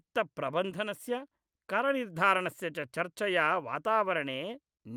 वित्तप्रबन्धनस्य, करनिर्धारणस्य च चर्चया वातावरणे